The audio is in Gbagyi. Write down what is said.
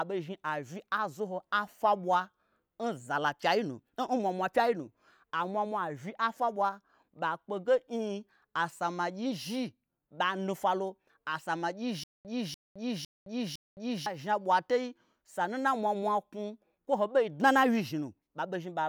aɓei zhni ai vyi azoho afwa bwa n mwamwa pyai nu amwamwa'a vyi afwaɓwa ɓa kpege n asamagyi n zhi ɓanu fwalo asamagyi n zhi ɓa zhni aɓwatei sanu n na mwamwaknwu kwo ho bei dna nna wyi zhni nu ɓa ɓei zhni ɓa